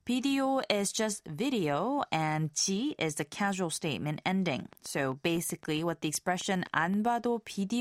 Video is just video and 지 is the casual statement ending. So basically what the expression 안 봐도